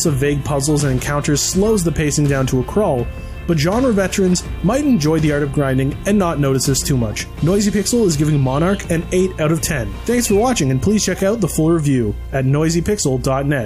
of vague puzzles and encounters slows the pacing down to a crawl, but genre veterans might enjoy the art of grinding and not notice this too much. Noisy Pixel is giving Monark an 8 out of 10. Thanks for watching and please check out the full review at noisypixel.net.